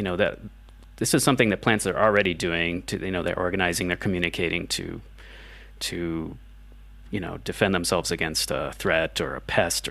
know, that this is something that plants are already doing to, you know, they're organizing, they're communicating to, to, you know, defend themselves against a threat or a pest or